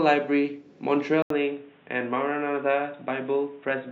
Library Montreal LINK and Maranatha Bible Presby